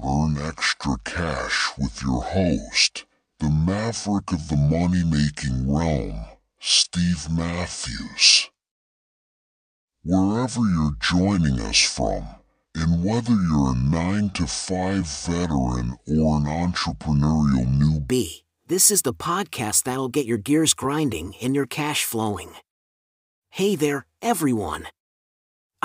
earn extra cash with your host, the maverick of the money making realm, Steve Matthews. Wherever you're joining us from, and whether you're a 9 to 5 veteran or an entrepreneurial newbie, this is the podcast that'll get your gears grinding and your cash flowing. Hey there, everyone.